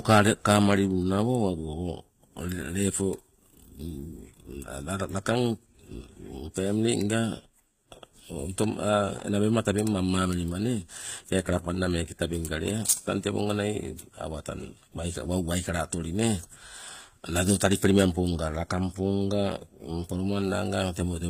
kamalilunna inne awa owago lepo lakang femlinga otom mammalima nee peekala panna meeke tabeng ka lea, tang wau waikala otoleli nee tewonga talipelimamponga lakang poloman nanga tewonga